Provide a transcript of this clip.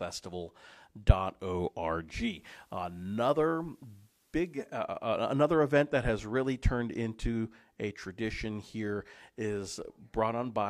Festival.org. Another big uh, uh, another event that has really turned into a tradition here is brought on by